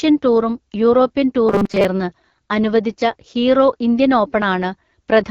ടൂറും European ടൂറും ചേർന്ന് അനുവദിച്ച ഹീറോ ഇന്ത്യൻ ഓപ്പണാണ് പ്രധാന